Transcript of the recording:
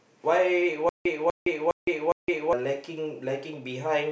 why lagging lagging behind